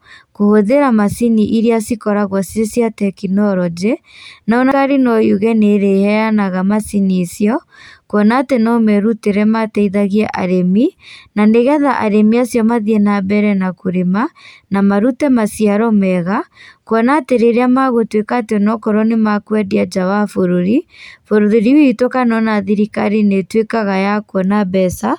kũhũthĩra macini iria cikoragwo ci cia tekinoronjĩ na ona thirikari no yuge nĩrĩheanaga macini icio kuona atĩ no merũtĩre mateithagie arĩmi na nĩgetha arĩmi acio mathiĩ na mbere na kũrĩma na marũte maciaro mega kuona atĩ rĩrĩa magũtũĩka atĩ ona korwo kwendia nja wa bũrũri. Bũrũri witũ kana ona thirikari nĩtuĩkaga ya kũona mbeca